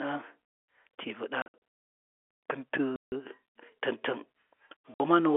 ci vuɗa khin ti tin-tin gwamani